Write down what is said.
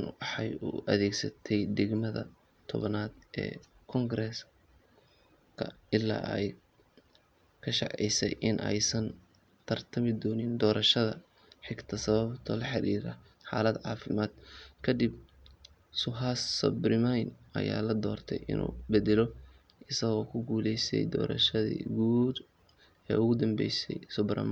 waxay u adeegaysay degmada tobnaad ee Congress-ka ilaa ay ka shaacisay in aysan u tartami doonin doorashada xigta sababo la xiriira xaalad caafimaad. Kadib, Suhas Subramanyam ayaa loo doortay inuu beddelo, isagoo ku guuleystay doorashadii guud ee ugu dambeysay. Subramanyam,